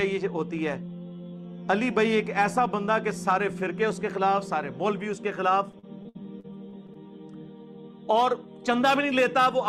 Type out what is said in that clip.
चाहिए होती है अली भाई एक ऐसा बंदा कि सारे फिरके उसके खिलाफ सारे मौलवी उसके खिलाफ और चंदा भी नहीं लेता वो